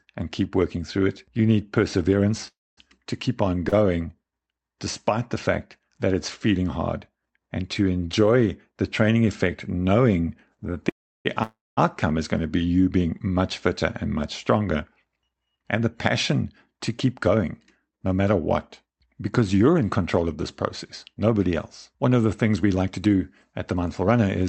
and keep working through it. You need perseverance to keep on going despite the fact that it's feeling hard and to enjoy the training effect, knowing that the outcome is going to be you being much fitter and much stronger. And the passion to keep going, no matter what, because you're in control of this process, nobody else. One of the things we like to do at the Mindful Runner is